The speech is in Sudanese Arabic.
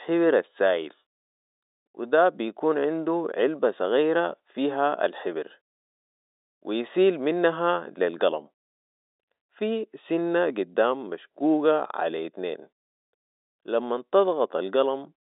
الحبر السايل وده بيكون عنده علبه صغيره فيها الحبر و يسيل منها لي القلم في سنه قدام مشقوقه علي اتنين لمن تضغط القلم